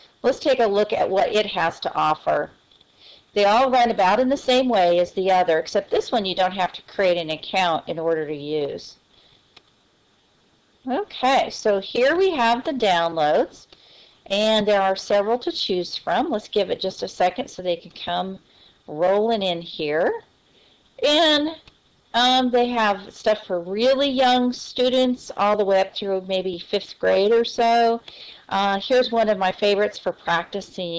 Let's take a look at what it has to offer. They all run about in the same way as the other, except this one you don't have to create an account in order to use. Okay, so here we have the downloads, and there are several to choose from. Let's give it just a second so they can come rolling in here. And um, they have stuff for really young students all the way up through maybe fifth grade or so. Uh, here's one of my favorites for practicing